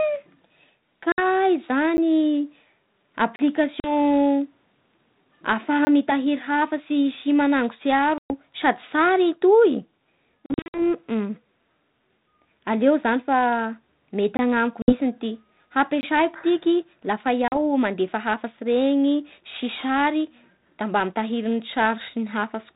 kay zany application ahafahy mitahiry hafatsy sy manango tsiaro sady sary i toy. Hmm Hm aleo zany fa mety anamiko mihintsiny ity. hampesaiko ty rehefa ahy mandefa hafatsy reny sy sary da mba mitahiry ny sary sy ny hafatriko.